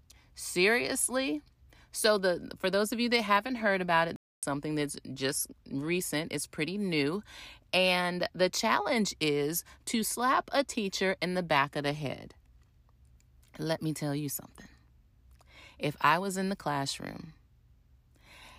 Seriously? So the for those of you that haven't heard about it, something that's just recent. It's pretty new. And the challenge is to slap a teacher in the back of the head. Let me tell you something. If I was in the classroom